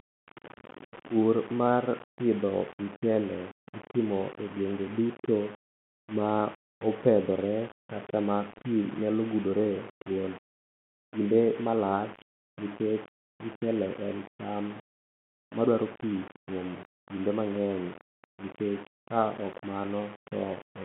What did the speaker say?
Pur mar pidho mchele itimo e gwenge duto ma opedhore kata ma pi nyalo gudore kuom kinde malach nikech mchele en cham madwaro pi kuom kinde mang'eny nikech ka ok mano to